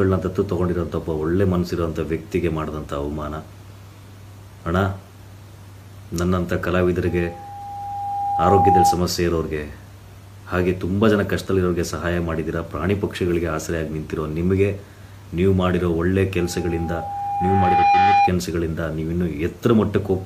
ದತ್ತು ತೊಗೊಂಡಿರೋಂಥ ಒಬ್ಬ ಒಳ್ಳೆ ಮನಸ್ಸಿರುವಂಥ ವ್ಯಕ್ತಿಗೆ ಮಾಡಿದಂಥ ಅವಮಾನ ಅಣ್ಣ ನನ್ನಂಥ ಕಲಾವಿದರಿಗೆ ಆರೋಗ್ಯದಲ್ಲಿ ಸಮಸ್ಯೆ ಇರೋರಿಗೆ ಹಾಗೆ ತುಂಬ ಜನ ಕಷ್ಟದಲ್ಲಿರೋರಿಗೆ ಸಹಾಯ ಮಾಡಿದ್ದೀರಾ ಪ್ರಾಣಿ ಪಕ್ಷಿಗಳಿಗೆ ಆಸರೆಯಾಗಿ ನಿಂತಿರೋ ನಿಮಗೆ ನೀವು ಮಾಡಿರೋ ಒಳ್ಳೆ ಕೆಲಸಗಳಿಂದ ನೀವು ಮಾಡಿರೋ ಪುಣ್ಯದ ಕೆಲಸಗಳಿಂದ ನೀವಿನ್ನೂ ಎತ್ತರ ಮಟ್ಟಕ್ಕೆ ಹೋಗ್ತೀರ